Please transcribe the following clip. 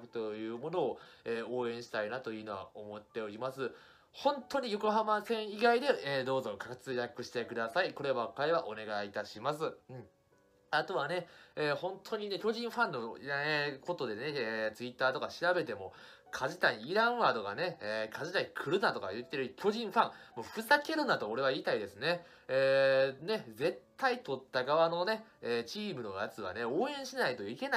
というものを、えー、応援したいなというのは思っております。本当に横浜線以外で、えー、どうぞ活躍してください。こればっかりはお願いいたします。うん。あとはね、えー、本当にね、巨人ファンの、えー、ことでね、えー、ツイッターとか調べても、梶谷いらんワードがね、えー、梶谷来るなとか言ってる巨人ファン、もうふざけるなと俺は言いたいですね。えー、ね、絶対取った側のね、えー、チームのやつはね、応援しないといけな